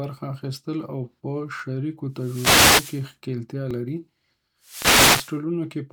برخه اخیستل، او په شریکو تجربو کې ښکیلتیا لري. په هاسټلونو کې